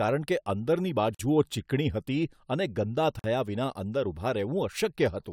કારણ કે અંદરની બાજુઓ ચીકણી હતી અને ગંદા થયા વિના અંદર ઊભા રહેવું અશક્ય હતું.